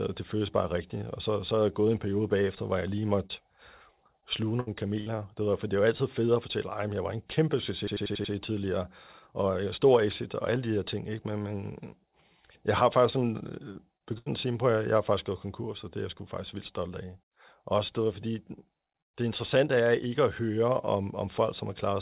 det, det føles bare rigtigt. Og så, så er jeg gået en periode bagefter, hvor jeg lige måtte sluge nogle kameler. Det var, for det er jo altid fedt at fortælle, at jeg var en kæmpe succes tidligere, og jeg stor exit og alle de her ting. Ikke? Men, men jeg har faktisk sådan begyndte at sige, at jeg har faktisk gået konkurs, og det er jeg skulle faktisk vildt stolt af. Også det var, fordi det interessante er ikke at høre om, om folk, som har klaret